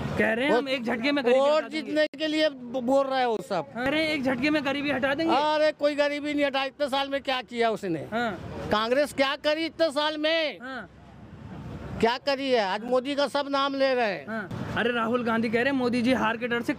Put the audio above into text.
कह रहे हैं हम एक झटके में वोट जीतने के लिए बोल रहे वो सब कह रहे हैं एक झटके में गरीबी हटा देंगे अरे कोई गरीबी नहीं हटा इतने साल में क्या किया उसने हाँ। कांग्रेस क्या करी इतने साल में हाँ। क्या करी है आज मोदी का सब नाम ले रहे हैं हाँ। अरे राहुल गांधी कह रहे हैं मोदी जी हार के डर से